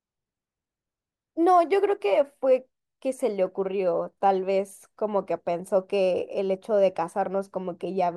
No, yo creo que fue que se le ocurrió, tal vez como que pensó que el hecho de casarnos como que ya